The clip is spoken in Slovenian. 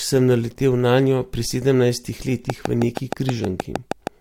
sem naletel nanjo pri sedemnajstih letih v neki križanki.